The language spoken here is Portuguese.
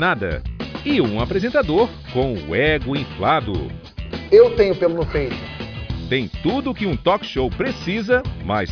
E um apresentador com o ego inflado. Eu tenho pelo no peito. Tem tudo que um talk show precisa, mas